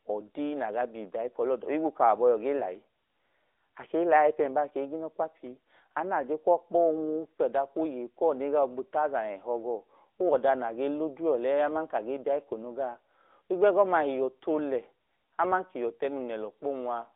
ọdi nẹ awọ abọhiyuwọ ke gee le bi ayipẹ ọluwọ duu. Ohigbu ka awọ abọhiyuwọ a gee lẹ ayi duu. a ke i lẹ ayi, ayipẹn baa ke i ga inọkpa pii. Anu nẹ a kwu ọkpa oonwu i piya ọda ku oyeyi kuwọ, nẹ e gee gba utawuzan ẹhọ gawọ, o wẹ ọda na gee le odre ọlẹ aman ka a gee bi aikono gla a? Ọdanka a lẹ ihọtu lẹ aman a ihọtu num lẹ lẹ ọkpa oonwu a